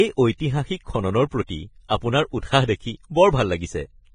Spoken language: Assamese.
এই ঐতিহাসিক খননৰ প্ৰতি আপোনাৰ উৎসাহ দেখি বৰ ভাল লাগিছে!